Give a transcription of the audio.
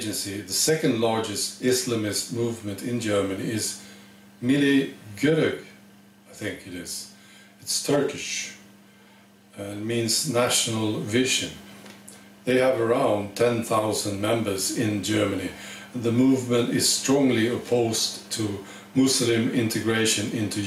agency, the second largest Islamist movement in Germany is Milli Görüş, I think it is. It's Turkish and means national vision. They have around 10,000 members in Germany. The movement is strongly opposed to Muslim integration into